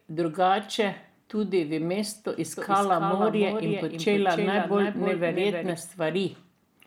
drugače tudi v mestu iskala morje in počela najbolj neverjetne stvari?